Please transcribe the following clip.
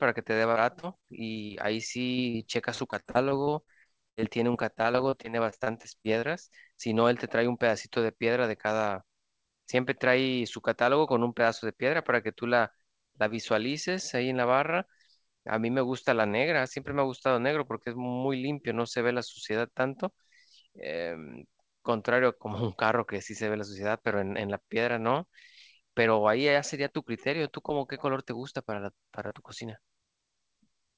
para que te dé barato y ahí sí checa su catálogo. Él tiene un catálogo, tiene bastantes piedras. Si no, él te trae un pedacito de piedra de cada, Siempre trae su catálogo con un pedazo de piedra para que tú la, la visualices ahí en la barra. A mí me gusta la negra, siempre me ha gustado negro porque es muy limpio, no se ve la suciedad tanto. em, contrario a como un carro que sí se ve la suciedad, pero en, en la piedra no. Pero ahí ya sería tu criterio. ¿Tú como qué color te gusta para la- para tu cocina?